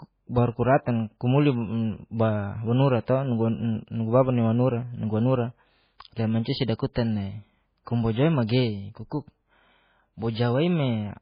ku baru kuratan kumuli ba wanura to nugu wa nugu baba ni wanura nugu wanura le mancia si dakutan nai kumu bo jawa i magey ku kuk bo jawa ime